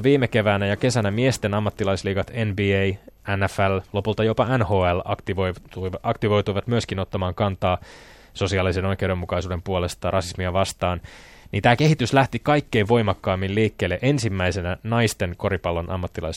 viime keväänä ja kesänä miesten ammattilaisliigat NBA, NFL, lopulta jopa NHL aktivoituivat, myöskin ottamaan kantaa sosiaalisen oikeudenmukaisuuden puolesta rasismia vastaan, niin tämä kehitys lähti kaikkein voimakkaammin liikkeelle ensimmäisenä naisten koripallon ammattilaisliigasta